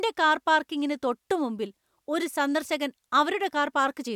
Car പാർക്കിങ്ങിന് തൊട്ടുമുമ്പിൽ ഒരു സന്ദർശകൻ അവരുടെ കാർ പാർക്ക് ചെയ്തു.